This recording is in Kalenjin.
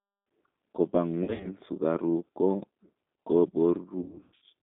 Koba ngweny sukaruk ko koborutiet